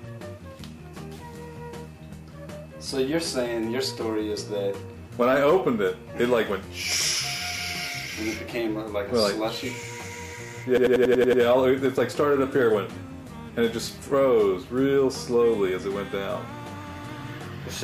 So you're saying your story is that. When I opened it, it like went. And it became uh, like a well, slushy? Yeah, it's like started up here, went, and it just froze real slowly as it went down. Should